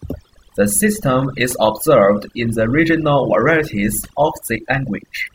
The system is observed in regional varieties of the language.